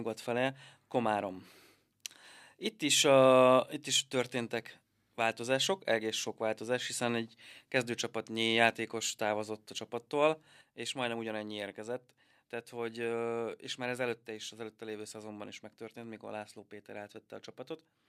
nyugat fele, Komárom. Itt is, uh, itt is történtek változások, egész sok változás, hiszen egy kezdőcsapatnyi játékos távozott a csapattól, és majdnem ugyanennyi érkezett. Tehát, hogy, uh, és már ez előtte is, az előtte lévő szezonban is megtörtént, mikor László Péter átvette a csapatot.